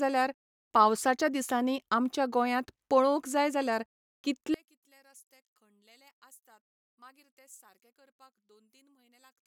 नाजाल्यार पावसाच्या दिसांनी आमच्या गोंयांत पळोवंक जाय जाल्यार, कितले कितले रस्ते खणलेले आसतात मागीर ते सारके करपाक दोन तीन म्हयने लागतात.